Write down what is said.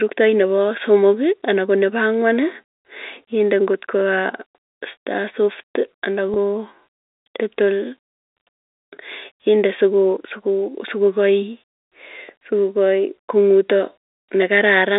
churuktai nepo somok, ana nepo an'gwan inde kot kowa star soft anda ko detol inde sugo sugo sugoi sugokai kon'guto nekeraran.